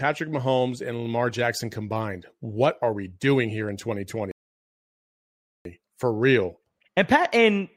Patrick Mahomes and Lamar Jackson combined. What are we doing here in 2020? For real. And Pat and